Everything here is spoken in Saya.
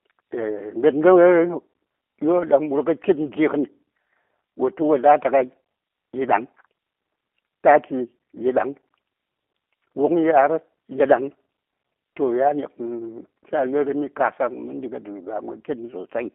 aey gən yo daŋ murgə kitn gigəni wo tu wadata ŋai yi daŋ, taki yidaŋ wuŋ ya:r yidaŋ toh yani gən cha lə:r mi kasagən mənɗi a dulga:m gə kitn sosai,